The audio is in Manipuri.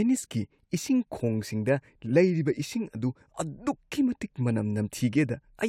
ꯚꯦꯅꯤꯁꯀꯤ ꯏꯁꯤꯡ ꯈꯣꯡꯁꯤꯡꯗ ꯂꯩꯔꯤꯕ ꯏꯁꯤꯡ ꯑꯗꯨ ꯑꯗꯨꯛꯀꯤ ꯃꯇꯤꯛ ꯃꯅꯝ ꯅꯝꯊꯤꯒꯦꯗ